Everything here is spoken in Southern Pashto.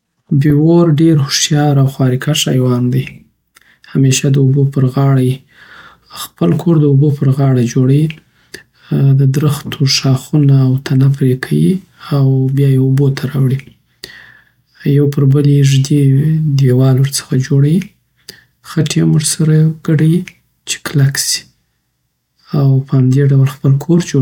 بیور ډېر هوښیار اوخواری کښ حیوان دی. همیشه د اوبو پرغاړه ویی خپل کور د اوبو پر غاړه جوړیی ددرختو ښاخونه او تنه پری کیی او بیایی اوبو ته راوړی یو پربل یی ایږدی او دیوال ورڅخه جوړیی خټی هم ورسره ګډوی چی کلک سی او په همدی ډول خپل کور